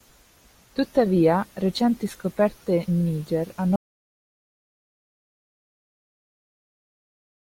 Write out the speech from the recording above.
Tuttavia, recenti scoperte in Niger hanno